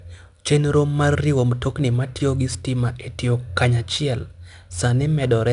Chenro mar riwo mtokni matiyo gi stima e tiyo kanyachiel, sani medore